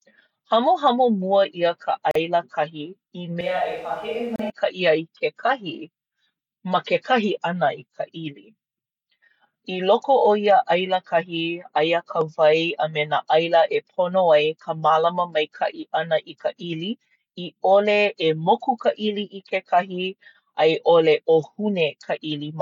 Hamohamo mua ʻia ka ʻaila kahi i mea e paheʻe maikaʻi ai ke kahi ma ke kahi ʻana i ka ʻili. I loko o ia ʻaila kahi aia ka wai a me nā ʻaila e pono ai ka mālama maikaʻi ʻana i ka ʻili, i ʻole e moku ka ʻili i ke kahi a i ʻole ʻōhune ka ʻili